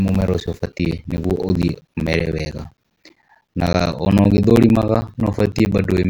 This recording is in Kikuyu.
mũmera ũcio ũbatie nĩguo ũthie ũmere wega. O na ũgĩthũrimaga no ũbatie bandũ